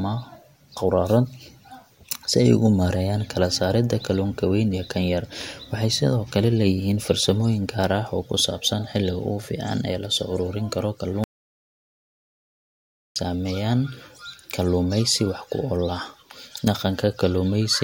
ama quraarad si ay ugu maareeyaan kala-saaridda kalluunka weyn iyo kan yar. Waxay sidoo kale leeyihiin farsamooyin gaar ah oo ku saabsan xilliga ugu fiican ee la soo ururin karo kalluunka sameeyaan kaluumaysi wax ku ool ah. Dhaqanka kalluumaysiga